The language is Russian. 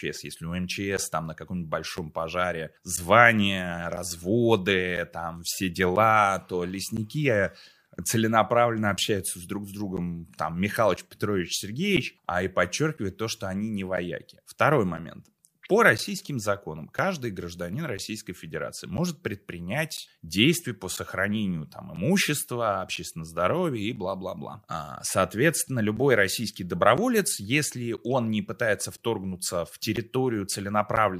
МЧС. Если у МЧС там на каком-нибудь большом пожаре звания, разводы, там все дела, то лесники целенаправленно общаются с друг с другом там Михалыч, Петрович, Сергеевич, а и подчеркивает то, что они не вояки. Второй момент. По российским законам каждый гражданин Российской Федерации может предпринять действия по сохранению там, имущества, общественного здоровья и бла-бла-бла. А, соответственно, любой российский доброволец, если он не пытается вторгнуться в территорию целенаправленно